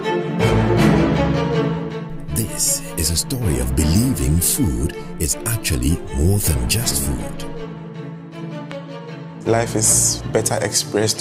This is a story of believing food is actually more than just food. Life is better expressed